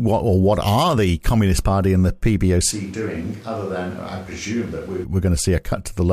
what or what are the Communist Party and the PBOC doing other than uh, I presume that we're, we're going to see a cut to the